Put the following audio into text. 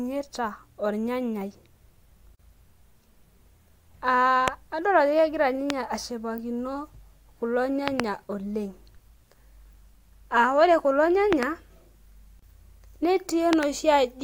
oibungita ornyanya adolta ajo kegira ninye ashipakino kulo nyanya oleng na ore kulo nyanya netii enooshi aji